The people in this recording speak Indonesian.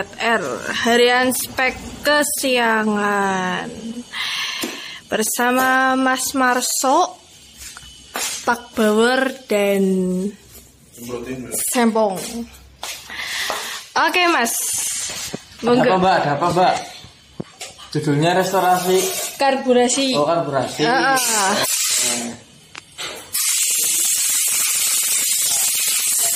harian spek kesiangan bersama Mas Marso, Pak Bauer dan Sembong. Oke mas. Monggo. Ada apa mbak? Ada apa mbak? Judulnya restorasi. Karburasi. Oh karburasi. Ah, ah.